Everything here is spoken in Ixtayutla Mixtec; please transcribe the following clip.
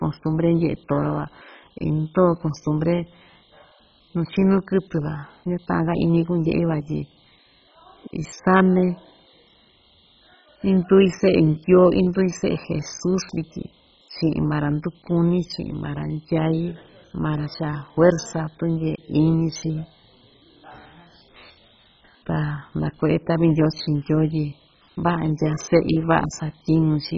kostumbre ndye'e toro van indoo kostumbre nuu chinu kɨtɨ van ñata'an‑ka iñi kundye'i van tyi isamé induí se'e ndyoo indui se'e jesus vityin chi'in maa‑ra ndukuní chi'in maa‑ra ndyaí maa‑ra cha'a juerza tundyee iñi chií, ta naku've ta'vi ndyoo chi ndyoo tyi va'a ndyaa se'i va'a satyiñu‑chi